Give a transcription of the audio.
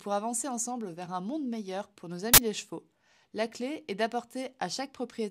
pour avancer ensemble vers un monde meilleur pour nos amis les chevaux, la clé est d'apporter à chaque propriétaire